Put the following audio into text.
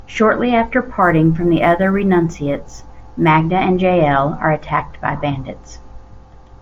Shortly after parting from the other Renunciates, Magda and Jaelle are attacked by bandits.